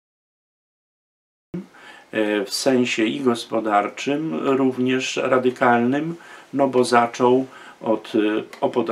E, w sensie i gospodarczym, również radykalnym, no bo zaczął od e,